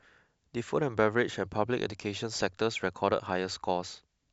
the food and beverage and public education sectors recorded higher scores